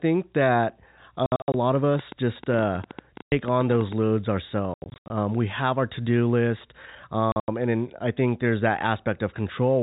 think that uh, a lot of us just uh, take on those loads ourselves. Um, we have our to do list. Um, and then I think there's that aspect of control